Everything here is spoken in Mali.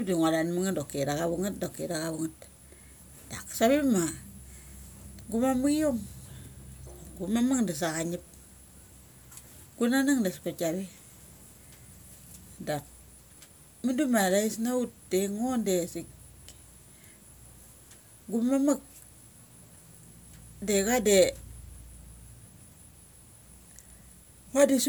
da nuga tath ma ngeth doki thak avangeth doki thak avangeth. Dak save ma gumamukiom, gumamuk da sa cha ngip. Daka gunanek daskok kia ve. Dak mundu ma thais na ut da aigngo dasik gumam de. cha de nga dasik